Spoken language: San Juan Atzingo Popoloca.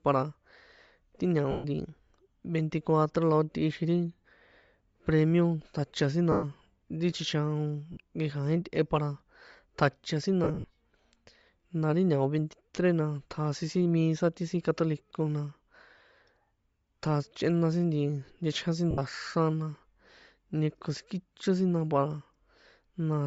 para ti ña̱o nti venticuatro la ó tꞌixin ri premio tjacha sin na, ti chichaon nkekja̱ín tꞌe para ṭjacha sin na, na ri ña̱o veintitre na, ṭjasin sin misa ti sin católico na, ṭja chꞌena sin nti nchechjan sin nda̱xran, na ñeko sin kícho sin, na para na